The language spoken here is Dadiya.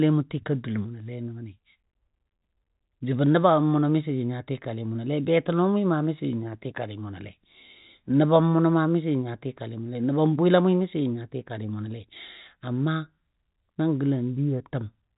le mou tika dul mʊno nəngəni. Jəbɔ nəbam mʊnɔ miso jə nya tikali mʊnɔ, betɔlomoi ma miso jə nya tikali mʊnole, nəbam mʊnɔ ma miso jə nya tikali mʊnɔle, nəbam bwɨlamo miso jə nya tikali mʊnɔle amma nan gəlan lii a təm,